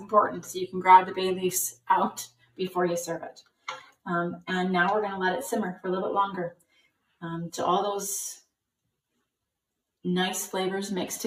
important. So you can grab the bay leaves out before you serve it. Um, and now we're gonna let it simmer for a little bit longer um, to all those nice flavors mixed